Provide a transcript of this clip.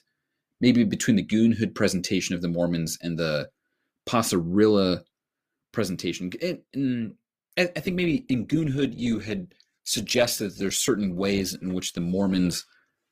maybe between the Goonhood presentation of the Mormons and the Passerilla presentation. And, and I think maybe in Goonhood you had suggested that there's certain ways in which the Mormons